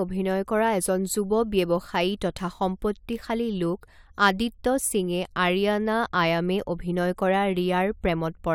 অভিনয় কৰা এজন যুৱ ব্যৱসায়ী তথা সম্পত্তিশালী লোক আদিত্য সিংয়ে আৰিয়ানা আয়ামে অভিনয় কৰা ৰিয়াৰ প্ৰেমত